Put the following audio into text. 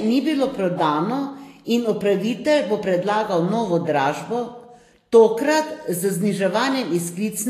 ni bilo prodano in upravitelj bo predlagal novo dražbo, tokrat z zniževanjem izklicne